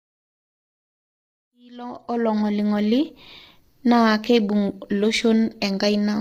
ajo kashoto etii ilo olongolingoli na keibung loshon enkaina.